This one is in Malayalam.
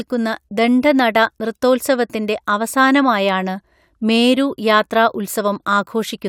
ദണ്ഡ നട നൃത്തോത്സവത്തിന്റെ അവസാനമായാണ് മേരു യാത്രാ ഉത്സവം ആഘോഷിക്കുന്നത്.